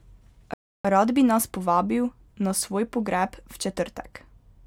Rad bi nas povabil na svoj pogreb v četrtek.